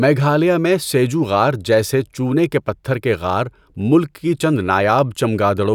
میگھالیہ میں سیجو غار جیسے چونے کے پتھر کے غار ملک کی چند نایاب چمگادڑوں